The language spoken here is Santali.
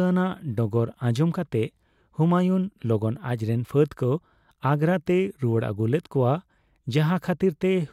ᱟᱱᱟᱜ ᱰᱚᱜᱚᱨ ᱟᱧᱡᱚᱢ ᱠᱟᱛᱮᱫ ᱦᱩᱢᱟᱭᱩᱱ ᱞᱚᱜᱚᱱ ᱟᱡᱨᱮᱱ ᱯᱷᱟᱹᱫ ᱠᱚ ᱟᱜᱨᱟ ᱛᱮᱭ ᱨᱩᱣᱟᱹᱲ ᱟᱹᱜᱩ ᱞᱮᱫ ᱠᱚᱣᱟ ᱡᱟᱦᱟ ᱠᱷᱟᱹᱛᱤᱨ ᱛᱮ